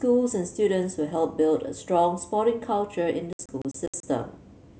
schools and students will help build a strong sporting culture in the school system